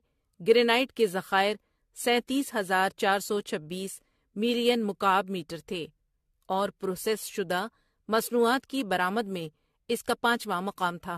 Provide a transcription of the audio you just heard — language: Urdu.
گرینائٹ کے ذخائر سیتیس ہزار چار سو چھبیس ملین مکعب میٹر تھے اور پروسیس شدہ مصنوعات کی برآمد میں اس کا پانچواں مقام تھا.